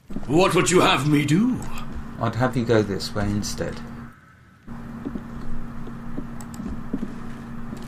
What would you have me do? I'd have you go this way instead.